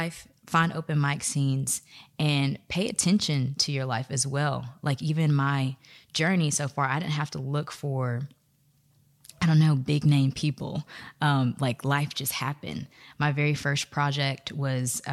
life, find open mic scenes, and pay attention to your life as well. Like, even my journey so far, I didn't have to look for, I don't know, big name people. Um, like, life just happened. My very first project was